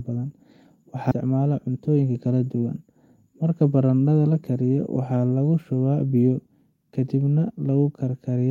badan waxaana isticmalaa cuntoyin kala duwan marka barandhada lakariyo waxaa lagushubaa biyo, kadib nah lagu karkariyaa